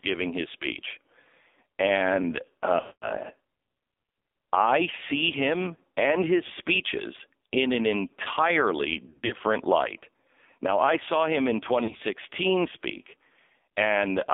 giving his speech. And uh, I see him and his speeches in an entirely different light. Now, I saw him in 2016 speak, and